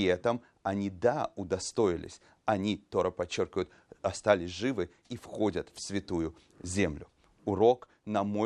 этом они, да, удостоились. Они, Тора подчеркивает, остались живы и входят в святую землю. Урок – на мой